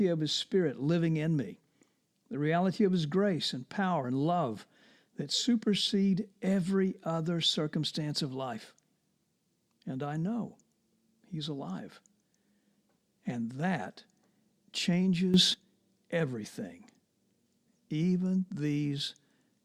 of his spirit living in me, the reality of his grace and power and love that supersede every other circumstance of life. And I know he's alive. And that changes everything even these